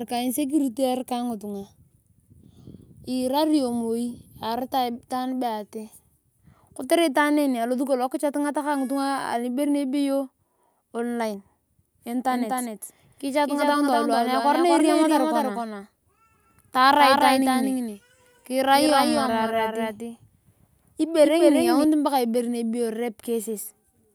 erika insecurity erika ngitunga. Irari iyong moi earitae itaan be ati kotere itaan en alosi kolong kichatingata kangitunga anibere anebeyo online. interact kichatingata ngitungalu ani akwaar nereamatar kona taarae itaan ngini kura iyong atamar aar ati ibere ngini eyaunit ibere be rape cases.